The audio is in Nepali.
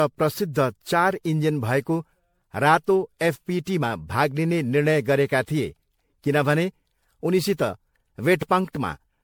प्रसिद्ध चार इन्जिन भएको रातो एफपिटीमा भाग लिने निर्णय गरेका थिए, किनभने उनीसित वेटपङ्क्टमा